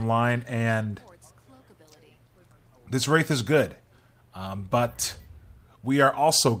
online, and this Wraith is good, um, but we are also